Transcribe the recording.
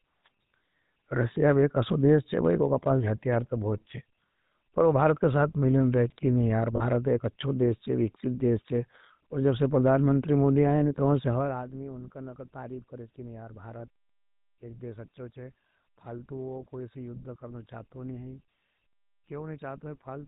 रस्या भी एक अच्छो देश थे, वही कोकापाल भी हत्यारत भोच थे। पर वो भारत के साथ मिलने देज़ की नहीं यार, भारत एक अच्छो देश थे, विक्षिद देश थे। पर जब से परदान मंत्री मोधी आये ने, तो अपने से हर आदमी उनका नका तारीब करेज की नहीं यार, भारत एक देश अच्छो थे, फाल्तू वो कोई से युद्ध करना चाहतो नहीं